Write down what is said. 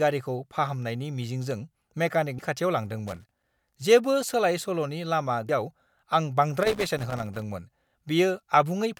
गारिखौ फाहामनायनि मिजिंजों मेकानिकनि खाथियाव लांदोंमोन, जेबो सोलाय-सोल'नि लामा गैयैआव आं बांद्राय बेसेन होनांदोंमोन। बेयो आबुङै